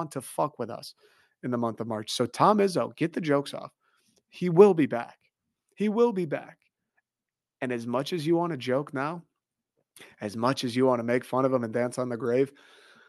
want to fuck with us in the month of March. So, Tom Izzo, get the jokes off. He will be back. He will be back. And as much as you want to joke now, as much as you want to make fun of him and dance on the grave,